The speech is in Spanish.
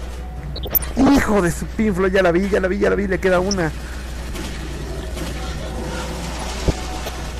Hijo de su pinflo, ya la vi, ya la vi, ya la vi, le queda una.